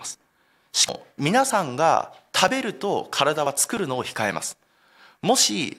すしも皆さんが食べると体は作るのを控えますもし